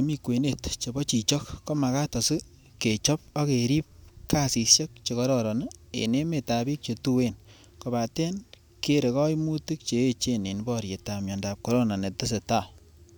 chemi kwenet chebo chichok ko magat asi kechob ak kerib kasisiek che kororon en emetab bik che tuen, kobaten keere koimutik che echen en boriet ab miondab corona netesetai.